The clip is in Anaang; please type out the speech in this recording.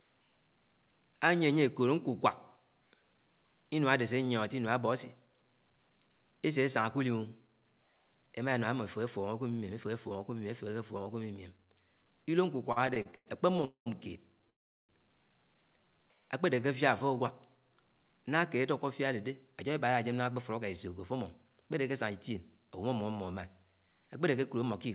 Anyie anye ekóló ñkukwak inua ade ásényiong até inúa aboasii, ésésáñga kúlim, emánám mmo eféhé èfongo kumiem eféhé éfoñgo iumiem ilo nkukwak ade akpémũm kẽed ákpedé ké áfia afó áwak nánga keed ádúkó afia adedé ánám iba álajém nánga ákpe afuló áká isó adé kpedé akésañga ition múmúmúm ámo ùma. Kpedé ákiekúd ámó ke